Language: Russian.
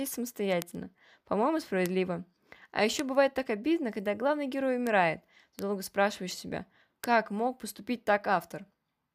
самостоятельно. По-моему, справедливо. А еще бывает так обидно, когда главный герой умирает. Ты долго спрашиваешь себя, как мог поступить так автор?»